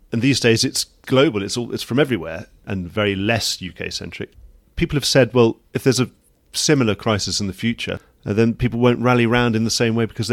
and these days it's global. It's all it's from everywhere and very less UK centric. People have said, well, if there's a similar crisis in the future, then people won't rally round in the same way because